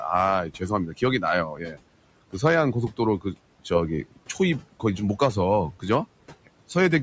아, 죄송합니다. 기억이 나요. 예. 그 서해안 고속도로 그, 저기, 초입 거의 좀 못 가서, 그죠? 서해대교가